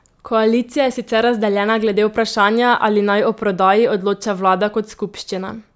Koalicija je sicer razdeljena glede vprašanja, ali naj o prodaji odloča vlada kot skupščina.